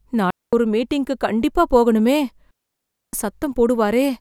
நாளைக்கு ஒரு மீட்டிங்க்கு கண்டிப்பா போகணுமே... சத்தம் போடுவாரே...